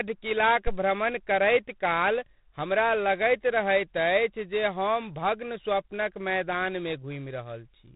किलाक भ्रमण करैत काल हमरा लगैत रहैत अछि जे हम भग्न स्वप्नक मैदान मे घूमि रहल छी।